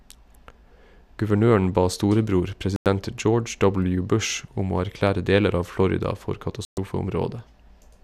Guvernøren ba storebror, president George W. Bush, om å erklære deler av Florida for katastrofeområde.